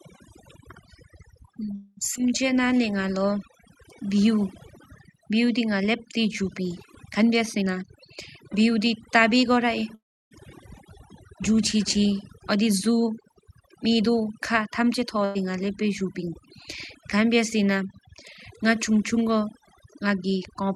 སེམས་ཆེད་ནང་ལེས་ན་གློག་ སེམས་ཆེད་བེའུ་ དེ་ང་ཆལ་བེན་ར་མེན་ཅིག། ཁངས་པེ་སེ་ན་བེའུ་ དེ་ཏ་བི་གོང་ཡ་འཇུ་ཅི་ཅི་ཧེ་འོ་དི་ཁ་མུ་དོ་ཐོ་ང་ཏི། ཁངས་པ་ཡ་སེ་ན་ ང་ཆུང་ཆུང་བོ་ཀོ་པ་གི་བེའུ་ལེམ་ཤེས་